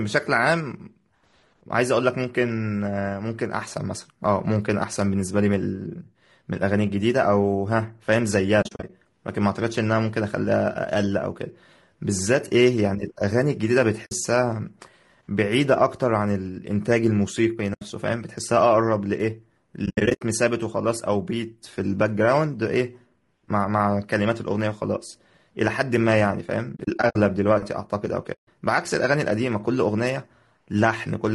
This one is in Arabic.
بشكل عام عايز اقول لك ممكن آه، ممكن احسن مثلا اه ممكن احسن بالنسبه لي من ال- من الاغاني الجديده او ها فاهم زيها شويه لكن ما اعتقدش انها ممكن اخليها اقل او كده بالذات ايه يعني الاغاني الجديده بتحسها بعيدة أكتر عن الإنتاج الموسيقي نفسه فاهم بتحسها أقرب لإيه لريتم ثابت وخلاص أو بيت في الباك جراوند إيه مع مع كلمات الأغنية وخلاص إلى حد ما يعني فاهم الأغلب دلوقتي أعتقد أو كده بعكس الأغاني القديمة كل أغنية لحن كل